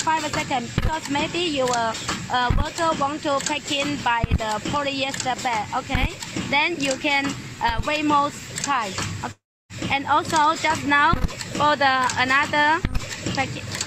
5 seconds because maybe you will uh, uh, worker want to pack in by the polyester bag, okay? Then you can uh, weigh most Okay, and also just now for the another,